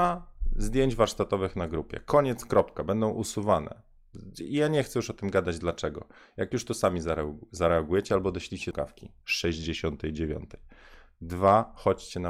ma zdjęć warsztatowych na grupie. Koniec, kropka, będą usuwane. Ja nie chcę już o tym gadać dlaczego. Jak już to sami zareagujecie albo doślicie fotokawki 69. Dwa, chodźcie na